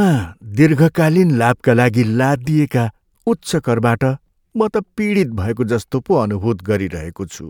दीर्घकालीन लाभका लागि लादिएका उच्च करबाट म त पीडित भएको जस्तो पो अनुभूत गरिरहेको छु।